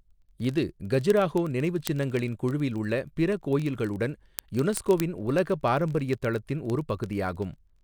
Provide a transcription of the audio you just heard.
இது கஜுராஹோ நினைவுச்சின்னங்களின் குழுவில் உள்ள பிற கோயில்களுடன் யுனெஸ்கோவின் உலக பாரம்பரிய தளத்தின் ஒரு பகுதியாகும்.